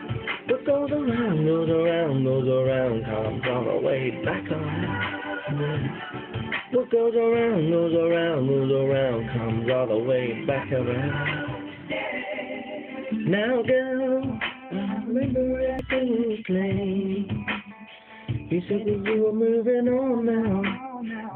What goes around, goes around, goes around, comes all the way back around. Yeah. What goes around, goes around, goes around, comes all the way back around. Now, girl I remember everything you played. You said that you were moving on now.